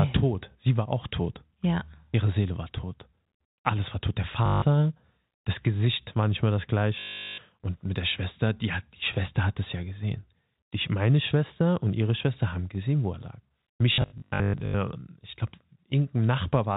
war tot. Sie war auch tot. Ja. Ihre Seele war tot. Alles war tot. Der Vater, das Gesicht war nicht mehr das gleiche. Und mit der Schwester, die, hat, die Schwester hat es ja gesehen ich, meine Schwester und ihre Schwester haben gesehen, wo er lag. Mich hat ein, äh, ich glaube, irgendein Nachbar war,